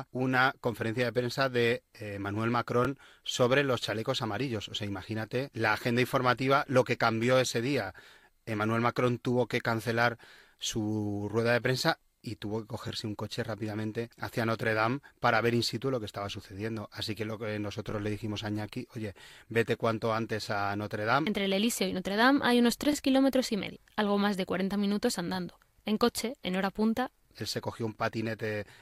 una conferencia de prensa de Emmanuel eh, Manuel Macron sobre los chalecos amarillos. O sea, imagínate la agenda informativa, lo que cambió ese día. Emmanuel Macron tuvo que cancelar su rueda de prensa y tuvo que cogerse un coche rápidamente hacia Notre Dame para ver in situ lo que estaba sucediendo. Así que lo que nosotros le dijimos a Ñaki, oye, vete cuanto antes a Notre Dame. Entre el Elíseo y Notre Dame hay unos 3 kilómetros y medio, algo más de 40 minutos andando. En coche, en hora punta, él se cogió un patinete